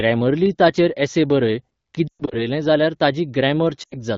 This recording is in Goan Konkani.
ग्रॅमर्ली ताचेर ऍसे बरय, कितें बरयलें जाल्यार ताची ग्रॅमर चॅक